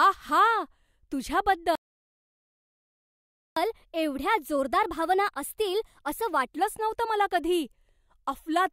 आहा! तुझ्याबद्दल एवढ्या जोरदार भावना असतील असं वाटलंच नव्हतं मला कधी. अफलातून